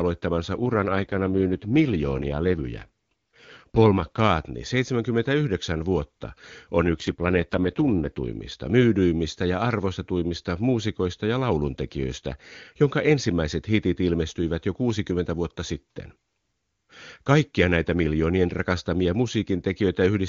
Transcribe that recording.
aloittamansa uran aikana myynyt miljoonia levyjä. Paul McCartney, 79 vuotta, on yksi planeettamme tunnetuimmista, myydyimmistä ja arvostetuimmista muusikoista ja lauluntekijöistä, jonka ensimmäiset hitit ilmestyivät jo 60 vuotta sitten. Kaikkia näitä miljoonien rakastamia musiikintekijöitä yhdistää